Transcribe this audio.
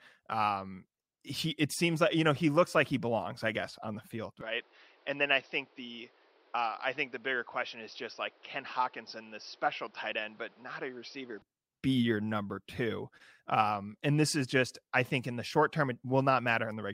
Um, he it seems like you know he looks like he belongs, I guess, on the field, right? And then I think the uh, I think the bigger question is just like can Hockenson, the special tight end, but not a receiver, be your number two? Um, and this is just I think in the short term it will not matter in the